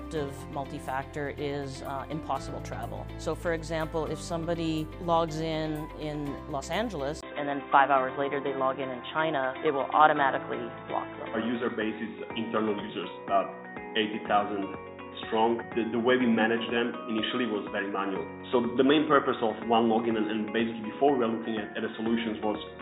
multi-factor is uh, impossible travel. So for example, if somebody logs in in Los Angeles and then five hours later they log in in China, it will automatically block them. Our user base is internal users, about 80,000 strong. The, the, way we managed them initially was very manual. So the main purpose of OneLogin and, and basically before we were looking at, at the solutions was